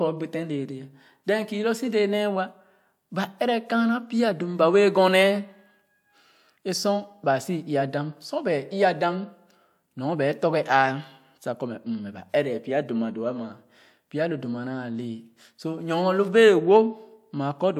kɔ o gbi tèn lɛɛlɛ then kii loo si dɛɛ nee wa ba ɛrɛ kaana pya dum ba wɛɛ gu mee é sor ba si ii-ua dam sor ba ii-ya dam nyɔɔ ba forge aa sa kɔ me m ba ɛrɛ pya dum a doo ama pya lo dum anaa le so myɔɔ lo bɛɛ wo maa kɔ doo